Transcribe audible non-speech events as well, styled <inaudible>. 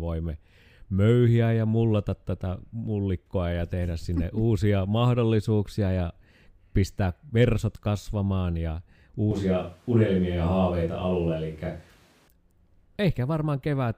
voimme möyhiä ja mullata tätä mullikkoa ja tehdä sinne <laughs> uusia mahdollisuuksia ja pistää versot kasvamaan ja uusia unelmia ja haaveita alulle. Eli ehkä varmaan kevää,